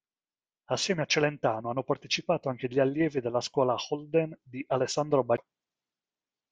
Assieme a Celentano hanno partecipato anche gli allievi della scuola Holden di Alessandro Baricco.